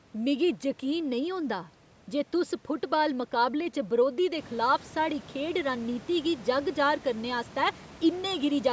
मिगी जकीन नेईं होंदा जे तुस फुटबाल मकाबले च बरोधी दे खलाफ साढ़ी खेढ रणनीति गी जग जाह्‌र करने आस्तै इन्ने गिरी